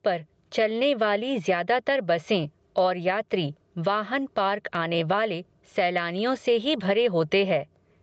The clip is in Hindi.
पर, चलने वाली ज़्यादातर बसें, और यात्री, वाहन पार्क आने वाले, सैलानियों से ही भरे होते है,